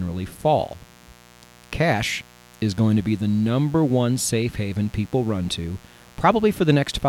fall. Cash is going to be the number one safe haven people run to, probably for the next